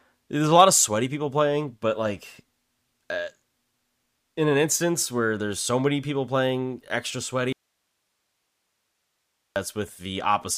There's a lot of sweaty people playing, but like uh, in an instance where there's so many people playing extra sweaty, that's with the opposite.